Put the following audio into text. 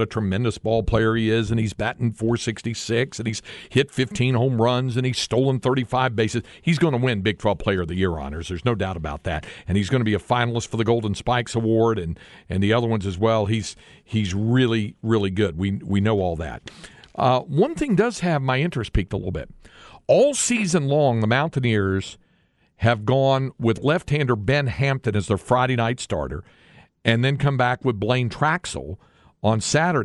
a tremendous ball player he is, and he's batting 466, and he's hit 15 home runs, and he's stolen 35 bases. He's going to win Big 12 Player of the Year honors. There's no doubt about that, and he's going to be a finalist for the Golden Spikes Award and and the other ones as well. He's he's really really good. We we know all that. Uh, one thing does have my interest peaked a little bit. All season long, the Mountaineers have gone with left-hander Ben Hampton as their Friday night starter and then come back with Blaine Traxel on Saturday,